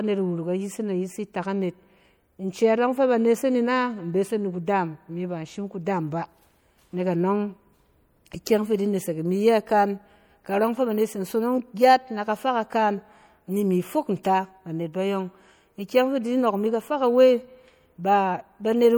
anet nuruk ayisi na ayisi na ayisi taka net. Ncɛɛt ↄng fɛ ba nese ni ina, in bese ni kudaam, imi ba in shim kudaam ba. Nek anↄng, ikyɛng fi idi nesek imi iyɛ ikan, karↄng fɛ ba net tsin sonong gyat na kafa kakan ni mi fok nta banet bayↄng. Ikyɛng fi di nↄk imi kafa kawe, ba, banet